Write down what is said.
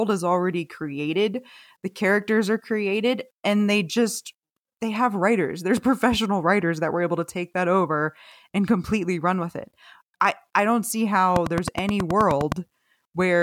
is already created the characters are created and they just they have writers. There's professional writers that were able to take that over and completely run with it. I I don't see how there's any world where